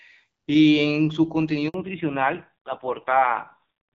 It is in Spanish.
Y en su contenido nutricional aporta